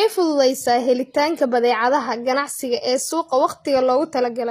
fududaysaa helitaanka badeecadaha ganacsiga ee suuqa wakhtiga loogu talagalay.